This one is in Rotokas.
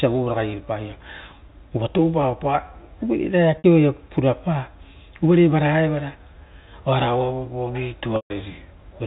vo uva toupa na eakevai purapa, uvare evana evona oara ouava vo tuariri